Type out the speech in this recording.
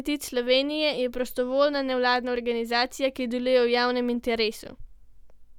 kmetic Slovenije je prostovoljna, nevladna organizacija, ki deluje v javnem interesu.